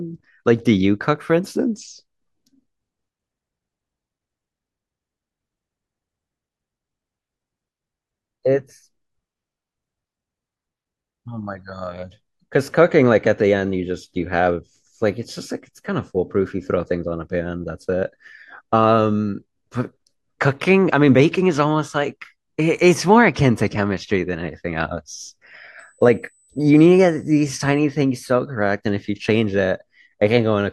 Like, do you cook, for instance? It's Oh my God. because cooking, like at the end, you just you have like it's just like it's kind of foolproof. You throw things on a pan, that's it. Um, but cooking, I mean, baking is almost like it, it's more akin to chemistry than anything else. Like you need to get these tiny things so correct, and if you change it, it can go in a